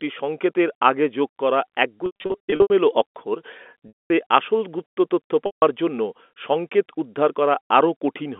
সংকেতের আগে যোগ করা একগুচ্ছ এলোমেলো অক্ষর, আসল গুপ্ত তথ্য পাওয়ার জন্য, সংকেত উদ্ধার করা আরও কঠিন